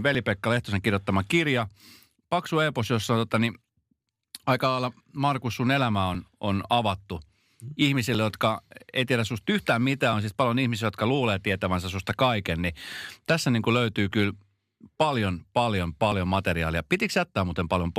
Veli-Pekka Lehtosen kirjoittama kirja. Paksu epos, jossa on tota, niin, aika lailla Markus sun elämä on, on avattu ihmisille, jotka ei tiedä susta yhtään mitään. On siis paljon ihmisiä, jotka luulee tietävänsä susta kaiken. Niin tässä niin kuin löytyy kyllä paljon, paljon, paljon materiaalia. Pitikö jättää muuten paljon